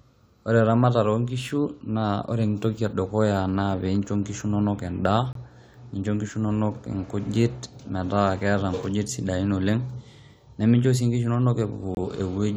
Ore eramatare onkishu, na ore entoki edukuya naa pincho inkishu inonok endaa, nincho nkishu inonok inkujit metaa keeta inkujit sidain oleng' nemeisho si inkishu inonok epuo ewuji